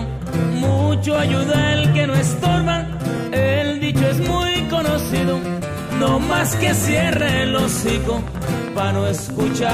Mucho ayuda el que no estorba. El dicho es muy no más que cierre el hocico para no escuchar